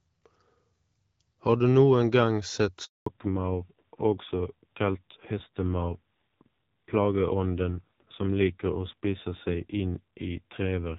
Har du noen gang sett stokkmaur, også kalt hestemaur, plageånden som liker å spise seg inn i